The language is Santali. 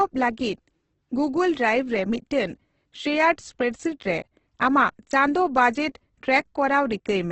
ᱞᱟᱹᱜᱤᱫ, ᱜᱩᱜᱩᱞ ᱰᱮᱨᱟᱭᱤᱵᱷ ᱨᱮ ᱢᱤᱫᱴᱟᱝ ᱥᱮᱭᱟᱨᱰ ᱮᱥᱯᱮᱨᱮᱰᱥᱤᱴ ᱨᱮ ᱟᱢᱟᱜ ᱪᱟᱸᱫᱳ ᱵᱟᱡᱮᱴ ᱴᱮᱨᱟᱠ ᱠᱚᱨᱟᱣ ᱨᱤᱠᱟᱹᱭ